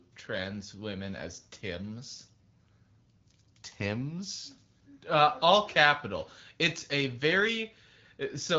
trans women as Tims? Tims? Uh, all capital. It's a very. So,